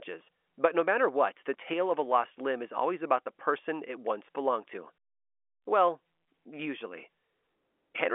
challenges. But no matter what, the tale of a lost limb is always about the person it once belonged to. Well, usually. Henry